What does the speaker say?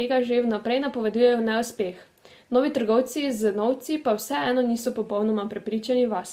tega že vnaprej napovedujejo neuspeh, novi trgovci z novci pa vseeno niso popolnoma prepričani vase.